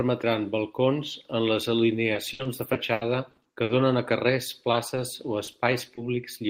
permetran balcons en les alineacions de fatxada que donen a carrers, places o espais públics